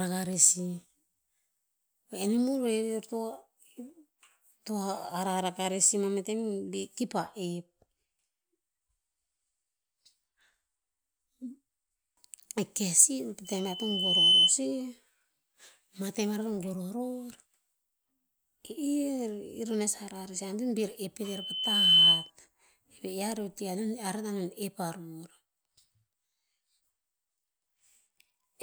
ragah rer sih. O animal veh ir to hara rakah rer mameh tem bi ki pah ep. E keh sih, po tem ear to goroh ror sih, mah tem ear to goroh ror, ki ir, ir nes harah rer sih antoen bi ep pet er pa tah ahat. Ive ear he o ti ear to hik ta antoen ep a ror.